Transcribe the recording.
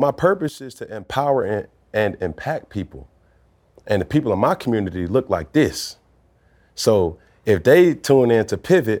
my purpose is to empower and, and impact people, and the people in my community look like this. So if they tune in to Pivot,